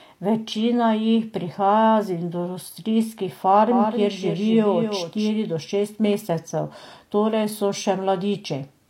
Večina jih prihaja z industrijskih farm, kjer živijo od štiri do šest mesecev, torej so še mladiči.